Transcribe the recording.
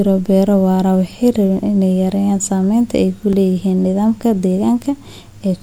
jira beero waara waxay rabeen inay yareeyaan saamaynta ay ku leeyihiin nidaamka deegaanka ee